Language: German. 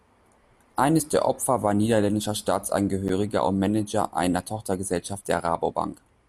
Eines der Opfer war niederländischer Staatsangehöriger und Manager einer Tochtergesellschaft der Rabobank.